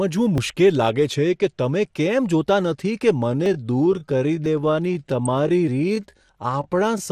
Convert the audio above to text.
સમજવું મુશ્કેલ લાગે છે કે તમે કેમ જોતા નથી કે મને દૂર કરી દેવાની તમારી રીત, આપણા